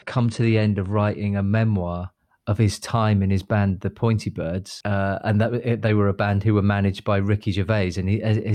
come to the end of writing a memoir of his time in his band, the Pointy Birds, uh, and that they were a band who were managed by Ricky Gervais. And he, as, as,